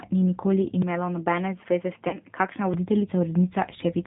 ni nikoli imelo nobene zveze, s kakšna voditeljica, urednica, šefica